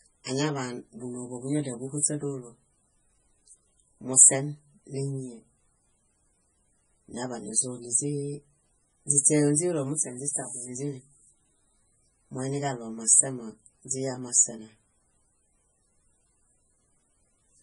añaḃaan búnooḃoḃuñadiaḃuhuśadoolo. Mosen néñie, áñaḃanizoniźii, źiśe ónźilo niźiśaboniźilim. Moiniġaɭo masema źiyamasena.